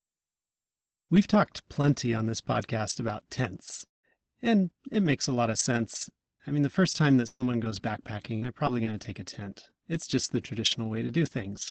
We've talked plenty on this podcast about tents, and it makes a lot of sense. I mean, the first time that someone goes backpacking, they're probably going to take a tent. It's just the traditional way to do things.